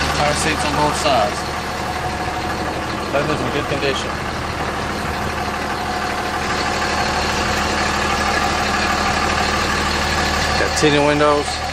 Power seats on both sides. Leather's in good condition. tinted windows.